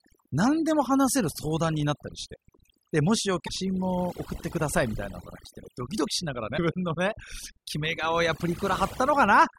何でも話せる相談になったりしてでもしよけ真も送ってくださいみたいなのがね来てねドキドキしながらね 分のね決め顔やプリクラ貼ったのかな